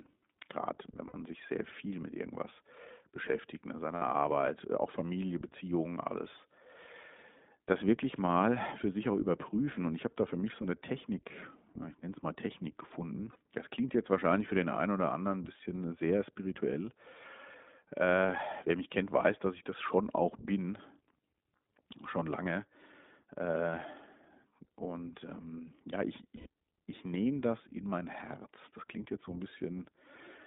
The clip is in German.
Gerade wenn man sich sehr viel mit irgendwas beschäftigt, ne, seiner Arbeit, äh, auch Familie, Beziehungen, alles. Das wirklich mal für sich auch überprüfen. Und ich habe da für mich so eine Technik, ich nenne es mal Technik gefunden. Das klingt jetzt wahrscheinlich für den einen oder anderen ein bisschen sehr spirituell. Äh, wer mich kennt, weiß, dass ich das schon auch bin. Schon lange. Äh, und ähm, ja, ich, ich nehme das in mein Herz. Das klingt jetzt so ein bisschen